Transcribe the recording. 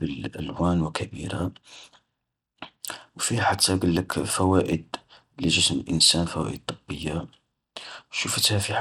بالألوان و كبيرة، وفيها حتى قالك فوائد لجسم الإنسان فوائد طبية. شفتها في